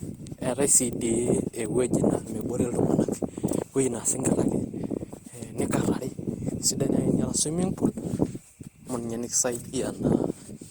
eetae si dii ewueji metaa mebore iltunganak ewuei naa isinkiri ake. ee nikarrari isidai naa tiniata swimming pool amu ninye nikisaidia naa